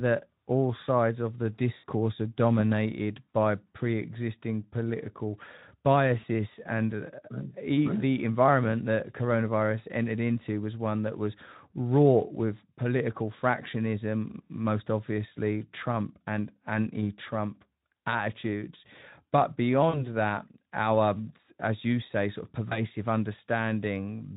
that all sides of the discourse are dominated by pre-existing political biases and uh, right. right. the environment that coronavirus entered into was one that was wrought with political fractionism most obviously trump and anti-trump attitudes but beyond that our as you say sort of pervasive understanding